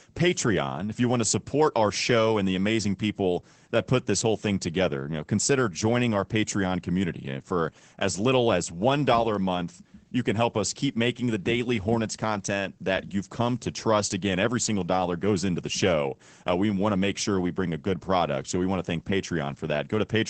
Patreon. If you want to support our show and the amazing people that put this whole thing together, you know, consider joining our Patreon community eh, for as little as one dollar a month you can help us keep making the daily Hornets content that you've come to trust. Again, every single dollar goes into the show. Uh, we want to make sure we bring a good product, so we want to thank Patreon for that. Go to